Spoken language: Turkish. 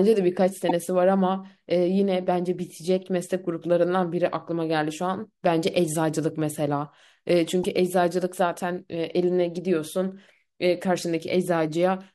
bence de birkaç senesi var ama e, yine bence bitecek meslek gruplarından biri aklıma geldi şu an. Bence eczacılık mesela. E, çünkü eczacılık zaten e, eline gidiyorsun e, karşındaki eczacıya